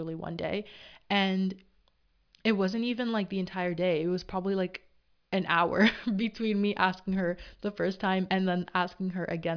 one day. And it wasn't even like the entire day, it was probably like an hour between me asking her the first time and then asking her again